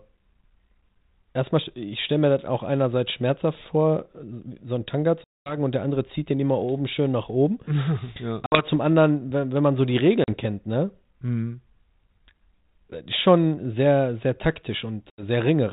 erstmal, ich stelle mir das auch einerseits schmerzhaft vor, so einen Tanga zu und der andere zieht den immer oben schön nach oben. ja. zum anderen, wenn, wenn, man so die Regeln kennt, ne? Mhm. Äh, schon sehr, sehr taktisch und sehr ringerisch,